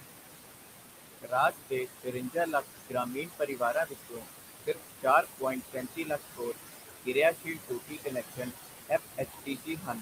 ਰਾਜ ਦੇ ਚਰੰਜਾ ਲੱਖ ਗ੍ਰਾਮੀਣ ਪਰਿਵਾਰਾਂ ਵਿੱਚੋਂ ਸਿਰਫ ਚਾਰ ਪੋਇੰਟ ਸੈਂਤੀ ਲੱਖ ਕੋਲ ਕਿਰਿਆਸ਼ੀਲ ਟੂਟੀ ਕਨੈਕਸ਼ਨ ਐੱਪਐੱਚਟੀਸੀ ਹਨ।